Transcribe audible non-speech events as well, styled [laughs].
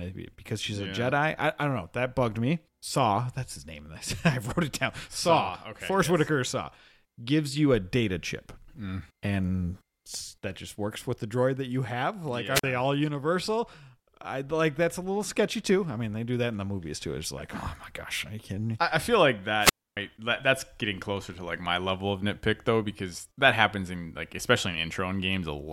to be because she's a Jedi? I, I don't know. That bugged me. Saw, that's his name in this. [laughs] I wrote it down. Saw, Saw. Okay, Force yes. Whitaker Saw, gives you a data chip. Mm. And that just works with the droid that you have. Like, yeah. they all universal? I like that's a little sketchy too. I mean, they do that in the movies too. It's like, oh my gosh, are you kidding me? I, feel like that might that, that's getting closer to like my level of nitpick though, because that happens in like especially in intro in games a